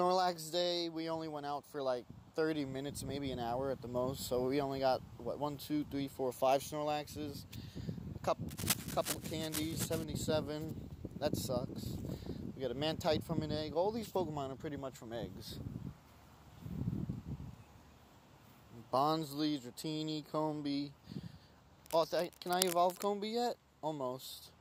Snorlax day, we only went out for like 30 minutes, maybe an hour at the most. So we only got what one, two, three, four, five Snorlaxes, a couple, couple of candies, 77. That sucks. We got a Mantyke from an egg. All these Pokemon are pretty much from eggs. Bonsly, Dratini, Combee. Oh, can I evolve Combee yet? Almost.